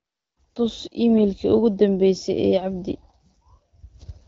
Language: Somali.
tus iimalkii ugu dambeyse ee abdi